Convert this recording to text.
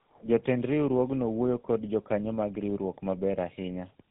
jotend riwruogno wuoyo kod jokanyo mag riwruok maber ahinya